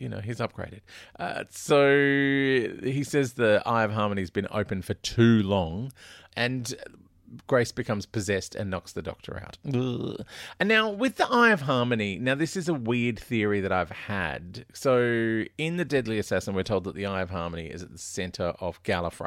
you know, he's upgraded. Uh, so he says the Eye of Harmony's been open for too long. And Grace becomes possessed and knocks the doctor out. Ugh. And now, with the Eye of Harmony, now this is a weird theory that I've had. So, in The Deadly Assassin, we're told that the Eye of Harmony is at the center of Gallifrey